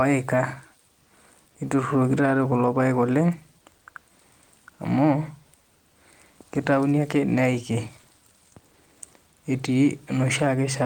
oika, niturruroki taatoi kulo paek oleng', amu kitayuni ake neiki etii enoshi